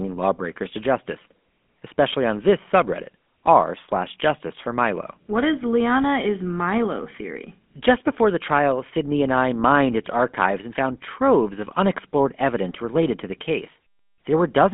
bringing lawbreakers to justice, especially on this subreddit, r slash justice for Milo. What is Lyanna is Milo theory? Just before the trial, Sydney and I mined its archives and found troves of unexplored evidence related to the case. There were dozens